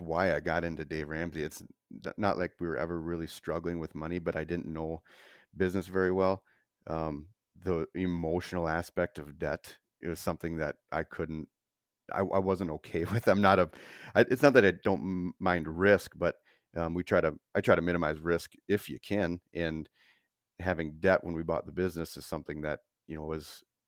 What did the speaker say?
why I got into Dave Ramsey. It's not like we were ever really struggling with money, but I didn't know business very well. Um, the emotional aspect of debt it was something that I couldn't I, I wasn't okay with. I'm not a. I, it's not that I don't mind risk, but um, we try to I try to minimize risk if you can. And having debt when we bought the business is something that you know was